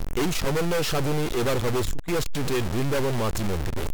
এই সমন্বয় সাধনই এ বার হবে সুকিয়া স্ট্রিটের বৃন্দাবন মাতৃমন্দিরে